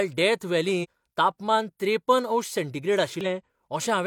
death व्हॅलींत तापमान त्रेपन अंश सेंटीग्रेड आशिल्लें अशें हांवें